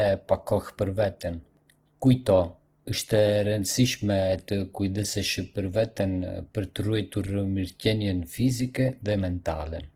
pak kohë për veten. Kujto, është e rëndësishme të kujdesesh për veten për të ruajtur mirëqenien fizike dhe mentale.